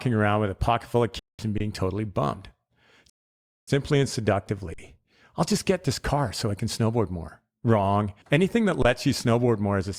around with a pocket full of keys and being totally bummed. It simply and seductively. I'll just get this car so I can snowboard more. Wrong. Anything that lets you snowboard more is a